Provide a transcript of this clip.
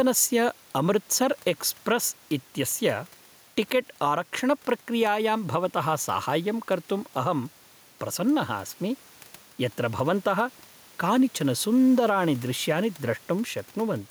नूतनस्य अमृतसर् एक्स्प्रेस् इत्यस्य टिकेट्आरक्षणप्रक्रियायां भवतः साहाय्यं कर्तुम् अहं प्रसन्नः अस्मि, यत्र भवन्तः कानिचन सुन्दराणि दृश्यानि द्रष्टुं शक्नुवन्ति।